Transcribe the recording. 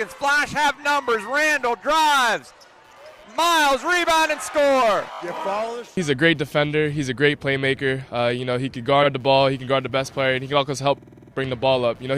Flash have numbers. Randall drives. Miles rebound and score. He's a great defender. He's a great playmaker. Uh, you know, he can guard the ball. He can guard the best player, and he can also help bring the ball up. You know,